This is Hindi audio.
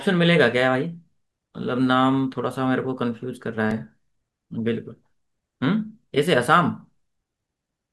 ऑप्शन मिलेगा क्या भाई मतलब नाम थोड़ा सा मेरे को कंफ्यूज कर रहा है बिल्कुल हम्म ऐसे असम